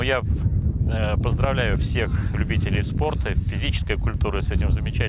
я Э, поздравляю всех любителей спорта, физической культуры с этим замечательным